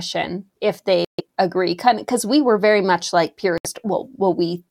suggestion, if they agree, kind of because we were very much like purist, well, what we